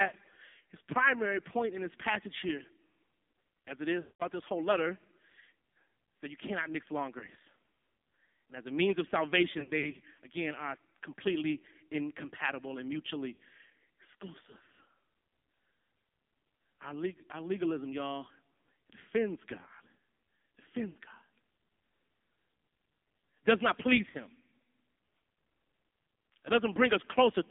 that. His primary point in this passage here, as it is throughout this whole letter, is that you cannot mix law and grace. And as a means of salvation, they again are completely incompatible and mutually exclusive. Our, leg- our legalism, y'all, it offends God offends God, does not please Him. It doesn't bring us closer